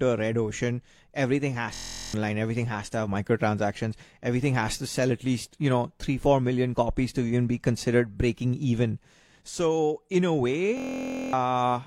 a red ocean. Everything has online. Everything has to have microtransactions. Everything has to sell at least you know three four million copies to even be considered breaking even. So in a way, uh,